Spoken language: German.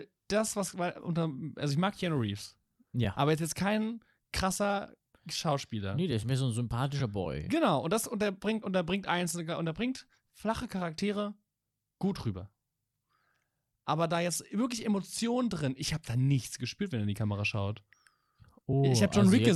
das, was, weil unter, also ich mag Keanu Reeves. Ja. Aber jetzt ist kein krasser Schauspieler. Nee, der ist mehr so ein sympathischer Boy. Genau, und das unterbringt, unterbringt einzelne, unterbringt flache Charaktere gut rüber. Aber da jetzt wirklich Emotionen drin, ich habe da nichts gespürt, wenn er in die Kamera schaut. Oh, ich habe John also Wick jetzt